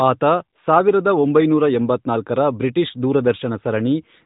ಆತ ಸಾವಿರದ ಒಂಬೈನೂರ ಎಂಬತ್ನಾಲ್ಕರ ಬ್ರಿಟಿಷ್ ದೂರದರ್ಶನ ಸರಣಿ